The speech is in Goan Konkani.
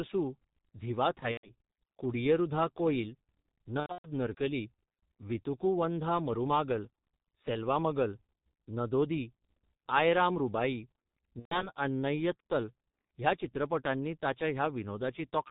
परसू, धीवा थाई, कुडीयरुधा कोयिल, नवाब नरकली, वीतुकू वंधा मरुमागल, सेल्वा मगल, नदोदी, आयराम रूबाई, अन्नैयत्तल ह्या चित्रपटांनी ताच्या ह्या विनोदाची